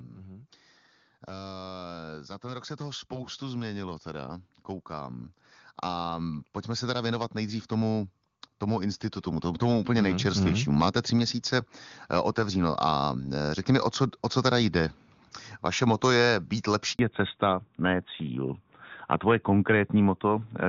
Mm-hmm. Uh, za ten rok se toho spoustu změnilo teda, koukám. A pojďme se teda věnovat nejdřív tomu tomu institutu, tomu, tomu úplně mhm, nejčerstvějšímu. Mm-hmm. Máte tři měsíce otevřeno a řekni mi, o co, o co teda jde. Vaše moto je být lepší je cesta, ne cíl. A tvoje konkrétní moto, eh,